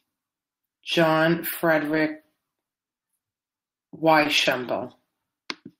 John Frederick Weishampel.